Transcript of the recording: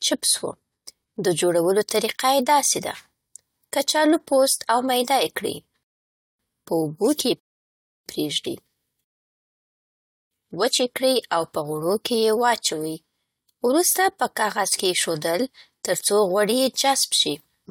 چپس وو. د جوړولو طریقه یې داسې ده: کچالو پوست او میده یي کړئ. په اوبو کې یې پریږدئ. وچ کړئ او په غوړو کې یې واچوی. وروسته په کاغذ کې ایښودل ترڅو غوړ یي جذب شي.